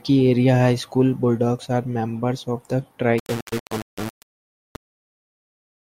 Area High School Bulldogs are members of the Tri-County Conference.